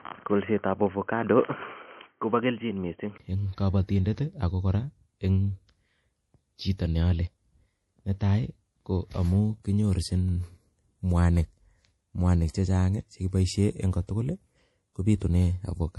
Kolsetab avocado kobo kelchin mising en kobotindet ako kora en chito neolee, netai ko amun kinyoorus in mwaniik, mwanik chechang chekibooshien en kotugul kobiitunen avocado.